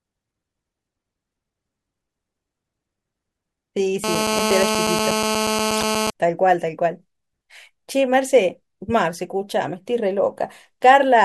Sí, sí, este era chiquito. Tal cual, tal cual. Che, Marce, Marce, escucha, me estoy re loca. Carla,